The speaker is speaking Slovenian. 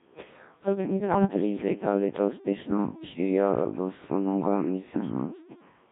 Organizatorji iz leta v leto uspešno širijo bosonogo miselnost.